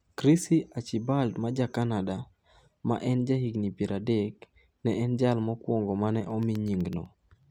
Chrissy Archibald ma ja Canada, ma en jahigni 30, ne en jal mokwongo mane omi nying'no.